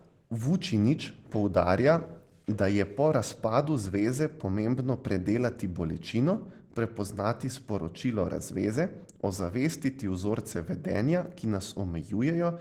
Vučinić poudarja, da je po razpadu zveze pomembno predelati bolečino, prepoznati sporočilo razveze, ozavestiti vzorce vedenja, ki nas omejujejo,